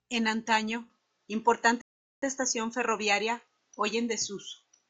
En antaño, importante estación ferroviaria, hoy en desuso.